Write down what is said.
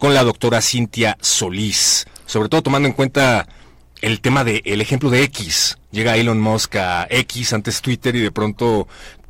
con la doctora Cintia Solís. Sobre todo tomando en cuenta el tema del el ejemplo de X. Llega Elon Musk a X, antes Twitter, y de pronto